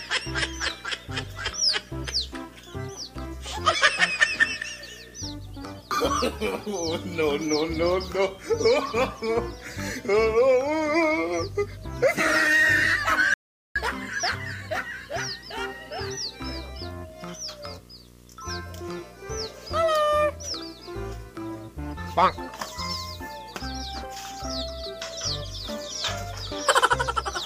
no, no, no, no. Hello. Bonk.